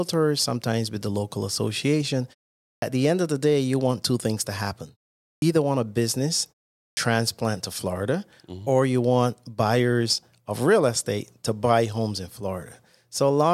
realtors, sometimes with the local association. But at the end of the day, you want two things to happen. either want a business transplant to Florida, mm-hmm. or you want buyers of real estate to buy homes in Florida. So a lot